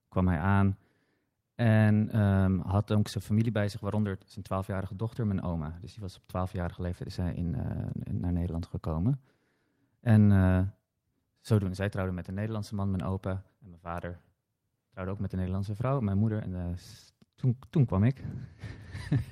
kwam hij aan. En ehm, had ook zijn familie bij zich, waaronder zijn twaalfjarige dochter, mijn oma. Dus die was op twaalfjarige leeftijd is hij in, eh, naar Nederland gekomen. En uh, zodoende, zij trouwde met een Nederlandse man, mijn opa. En mijn vader trouwde ook met een Nederlandse vrouw, mijn moeder. En eh, toen, toen kwam ik.